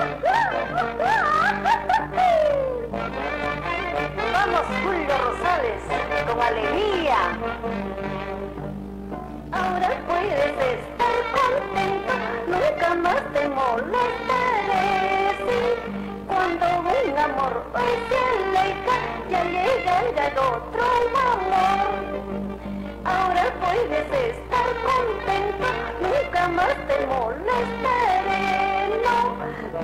Vamos, Julio Rosales, con alegría. Ahora puedes me ve cuando un amor es se aleja ya llega el otro amor ahora puedes estar contento nunca más te molestaré no